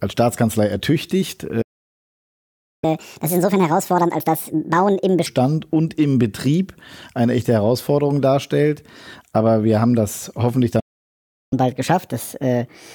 als Staatskanzlei ertüchtigt. Äh, das ist insofern herausfordernd, als das Bauen im Bestand und im Betrieb eine echte Herausforderung darstellt. Aber wir haben das hoffentlich dann bald geschafft, dass, äh,